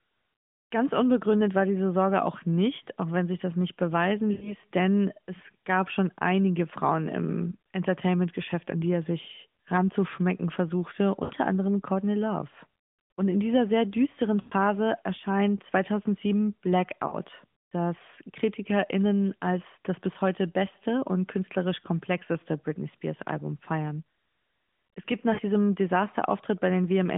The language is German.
Ganz unbegründet war diese Sorge auch nicht, auch wenn sich das nicht beweisen ließ, denn es gab schon einige Frauen im Entertainment-Geschäft, an die er sich ranzuschmecken versuchte, unter anderem Courtney Love. Und in dieser sehr düsteren Phase erscheint 2007 Blackout, das KritikerInnen als das bis heute beste und künstlerisch komplexeste Britney Spears-Album feiern. Es gibt nach diesem Desasterauftritt bei den VMAs